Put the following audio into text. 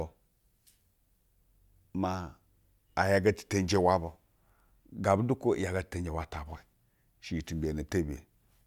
bu. Maa a yaga ti teyinje iwe bu. Gabu du kaa yaga ti tiyinje iwe atwa vwe she iyi timbyeno tebiye.